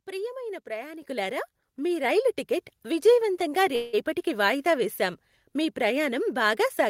ప్రియమైన ప్రయాణీకులారా, మీ రైలు టికెట్ విజయవంతంగా రేపటికి వాయిదా వేశాం. మీ ప్రయాణం బాగా